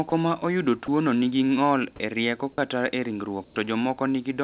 ma oyudo tuwono nigi ng’ol e rieko kata e ringruok to jomoko nigi